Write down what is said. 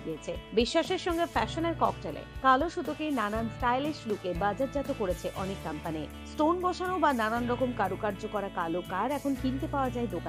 গিয়েছে বিশ্বাসের সঙ্গে ফ্যাশনের ককটেলে কালো সুতোকে নানান স্টাইলিশ লুকে বাজারজাত করেছে অনেক কোম্পানি স্টোন বসানো বা নানান রকম কারুকার্য করা কালো কার এখন কিনতে পাওয়া যায়